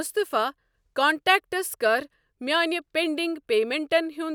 مُصطفیٰ contacts کَر میٲنۍ pending پیمنٹَن ہُنٛد